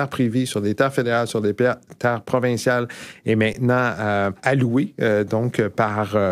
privées, sur des terres fédérales, sur des terres provinciales est maintenant euh, allouée donc par,